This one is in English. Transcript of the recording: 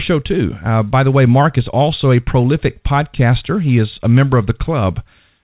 show, too. Uh, by the way, Mark is also a prolific podcaster, he is a member of the club